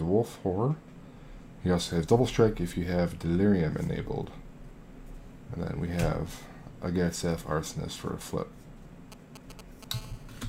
a wolf, horror. You also have double strike if you have delirium enabled. And then we have a Gatstaf Arsonist for a flip.